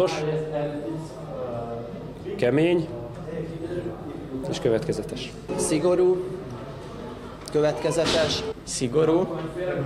kemény és következetes. Szigorú, következetes, szigorú,